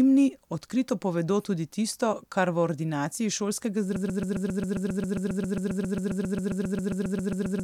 odkrito povedo tudi tisto, kar v ordinaciji šolskega